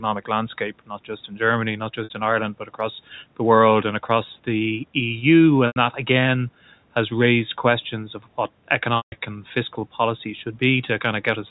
economic landscape, not just in Germany, not just in Ireland, but across the world and across the EU. And that again has raised questions of what economic and fiscal policy should be to kind of get us